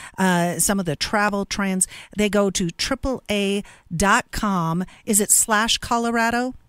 uh, some of the travel trends. They go to AAA.com. Is it slash Colorado?